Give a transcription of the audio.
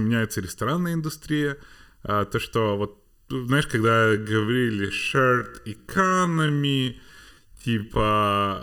меняется ресторанная индустрия. А, то, что вот знаешь, когда говорили shared economy, типа